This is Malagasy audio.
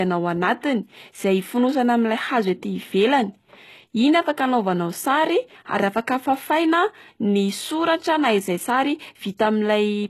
ao anatiny izay fonosana amin'ilay hazo ety ivelany. Iny afaka anaovanao sary ary afaka fafaina ny soratra na izay sary vita amin'ilay